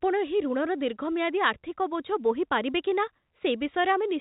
ଆପଣ ଏହି ଋଣର ଦୀର୍ଘମିଆଦୀ ଆର୍ଥିକ ବୋଝ ବୋହି ପାରିବେ କି ନା, ସେ ବିଷୟରେ ଆମେ